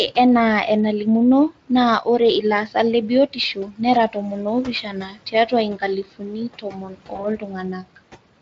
enaa enalimuno naa ore ilaasak lebiotishu nera tomon oopishana tiatwa inkalifuni tomon ooltung'anak